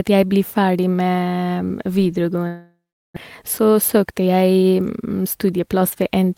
at jeg bli ferdig med videregående, så søkte jeg studieplass ved